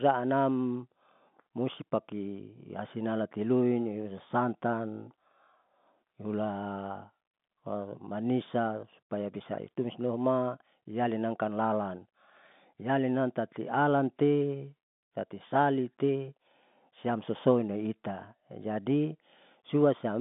iraannam musipake iasinalatilui nisantan hula manisan supaya bisa itumis lohu maialinam kanlalan ialinam tati alante tatisalite siam sosoneita jadi sua siam